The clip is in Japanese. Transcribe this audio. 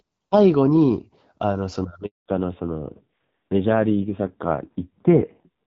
最後に、あの、そのアメカのその、メジャーリーグサッカー行って、